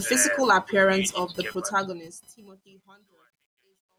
physical appearance of the protagonist, Timothy Hunter, is that of